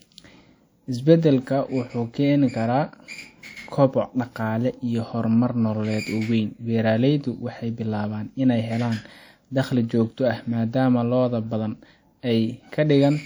isbadalka Wxu Keni Kara koboc dhaqaale iyo hormar nolooled Oo weyn Beraleydu wxey bilaban iney helan daqli Joogto Ah madama Lo'du Badan Aay Kaa Digantahay